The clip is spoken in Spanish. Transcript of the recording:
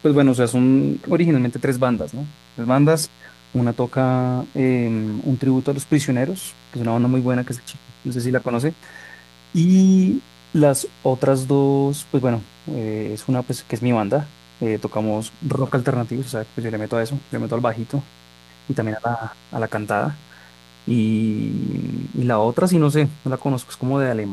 pues bueno, o sea, son originalmente tres bandas, ¿no? Tres bandas. Una toca em, un tributo a los prisioneros, que es una banda muy buena que es el chico. No sé si la conoce. Y las otras dos, pues bueno, eh, es una pues que es mi banda, eh, tocamos rock alternativo, o sea, pues yo le meto a eso, yo le meto al bajito y también a la, a la cantada. Y, y la otra, sí, no sé, no la conozco, es como de